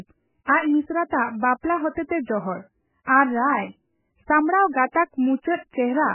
ᱟᱡ ᱢᱤᱥᱨᱟᱛᱟᱜ ᱵᱟᱯᱞᱟ ᱦᱚᱛᱮᱛᱮ ᱡᱚᱦᱚᱲ, ᱟᱨ ᱨᱟᱭ ᱥᱟᱢᱲᱟᱣ ᱜᱟᱛᱟᱠ ᱢᱩᱪᱟᱹᱛ ᱪᱮᱦᱨᱟ